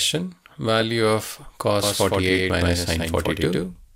question. Value of cos 48 minus sine 42.